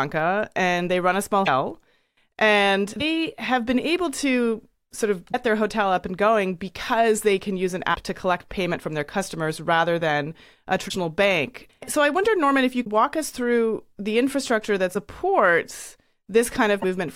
lanka and they run a small hotel and they have been able to sort of get their hotel up and going because they can use an app to collect payment from their customers rather than a traditional bank. So I wonder, Norman, if you walk us through the infrastructure that supports this kind of movement